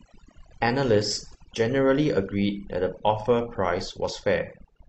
analysts generally agreed that the offer price was fair